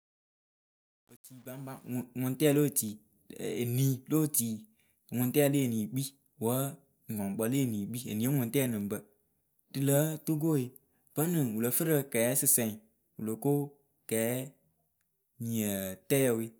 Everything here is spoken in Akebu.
lǝǝmɨɨ, otui ŋpaŋpa, ŋwʊŋ ŋwʊŋtɛɛ lo otui, ɛɛ eni lo otui, ŋʊŋtɛɛ le enii yɨ kpii wǝ́ wɨŋɔŋkpǝ le enii yɨ kpii, eniiwe ŋʊŋtɛɛ nɨŋ bǝ. Rɨ lǝ̌ Togo we, vǝnɨŋ wɨ lǝ fɨ rɨ kɛɛsɨsǝŋ wɨ lo ko kɛɛ niǝǝtǝyǝ we